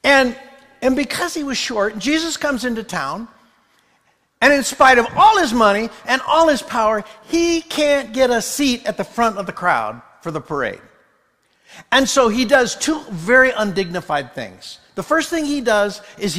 And, and because he was short, Jesus comes into town, and in spite of all his money and all his power, he can't get a seat at the front of the crowd for the parade. And so he does two very undignified things. The first thing he does is